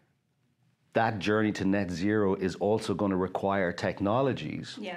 that journey to net zero is also going to require technologies yeah.